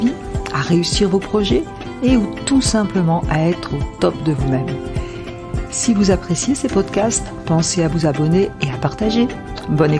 vie, à réussir vos projets et ou tout simplement à être au top de vous-même. Si vous appréciez ces podcasts, pensez à vous abonner et à partager. Bonne